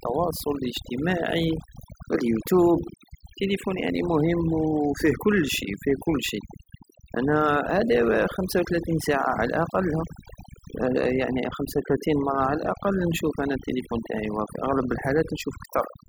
التواصل الاجتماعي اليوتوب التياسفون يعني مهم فيه كل شي فيه كل شي انا عندي خمسة وتلاتين ساعة على الاقل- يعني خمسة وتلاتين مرة على الاقل نشوف انا التيليفون تاعي وفي اغلب الحالات نشوف كتر